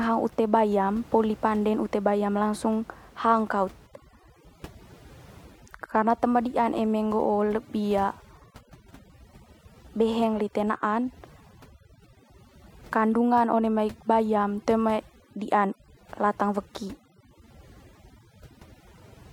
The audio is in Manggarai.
hang ute bayam, poli pande'n ute bayam langsung hang kaut karna toe ma di'an eme nggo'o lebi beheng lite na'an kandungan one mai bayam toe ma di'an latang weki.